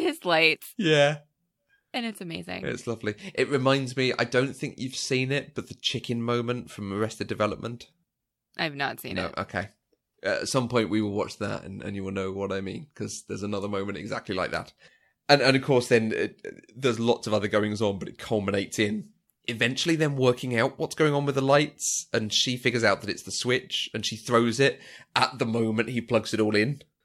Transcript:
his lights. Yeah. And it's amazing. It's lovely. It reminds me, I don't think you've seen it, but the chicken moment from Arrested Development. I've not seen no, it. Okay. At some point, we will watch that and, and you will know what I mean because there's another moment exactly like that. And, and of course, then it, there's lots of other goings on, but it culminates in eventually then working out what's going on with the lights and she figures out that it's the switch and she throws it at the moment he plugs it all in